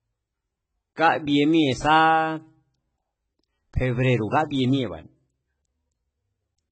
kabie míée̱ sá febrero̱ kabie míée̱ba̱